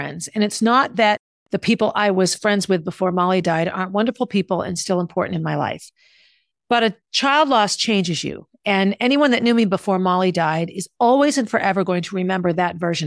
friends. And it's not that the people I was friends with before Molly died aren't wonderful people and still important in my life. But a child loss changes you. And anyone that knew me before Molly died is always and forever going to remember that version